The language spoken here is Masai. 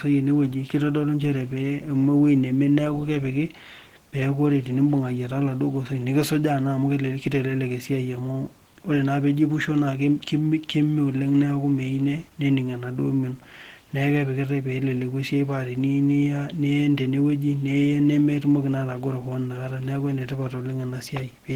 ine pee ore piimbung naa kisuju naa amu keme nemeyieu nening enaduo mion niaku enetipat ina siai oleng